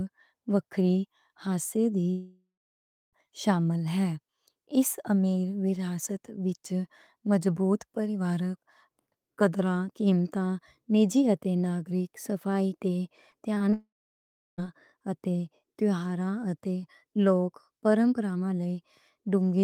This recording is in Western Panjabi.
وکری ہاسے دی وی شامل ہے۔ اس امیر وِراثت وِچ مضبوط پریوارک قدراں، قیمتاں، نجی تے ناگرک صفائی تے دھیان تے تہوار تے لوک پرمپاراں لئی ڈونگھی